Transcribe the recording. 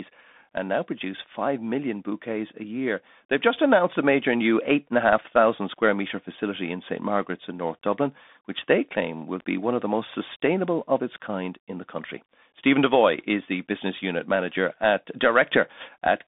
and now produce 5 million bouquets a year. They've just announced a major new 8,500 square metre facility in St Margaret's in North Dublin, which they claim will be one of the most sustainable of its kind in the country. Steven Devoy is the business unit manager at director at